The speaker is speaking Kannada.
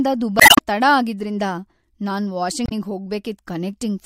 ದುಬೈಗೆ ತಡ ಆಗಿದ್ರಿಂದ ನಾನ್ ವಾಷಿಂಗ್ಟನ್ನಿಗ್ ಹೋಗ್ಬೇಕಿದ್‌ ಕನೆಕ್ಟಿಂಗ್